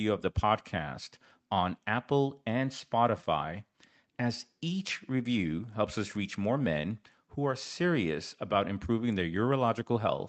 of the podcast on Apple and Spotify, as each review helps us reach more men who are serious about improving their urological health